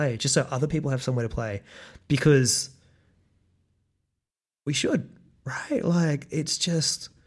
play, just so other people have somewhere to play. Because we should, right? Like it's just